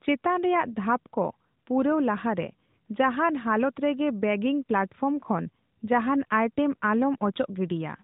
ᱪᱮᱛᱟᱱ ᱨᱮᱭᱟᱜ ᱫᱷᱟᱯ ᱠᱚ ᱯᱩᱨᱟᱹᱣ ᱞᱟᱦᱟ ᱨᱮ, ᱡᱟᱦᱟᱱ ᱦᱟᱞᱚᱛ ᱨᱮᱜᱮ ᱵᱮᱜᱤᱝ ᱯᱞᱟᱴᱯᱷᱚᱨᱢ ᱠᱷᱚᱱ ᱡᱟᱦᱟᱸᱱ ᱟᱭᱴᱮᱢ ᱟᱞᱚᱢ ᱚᱪᱚᱜ ᱜᱤᱰᱤᱭᱟ ᱾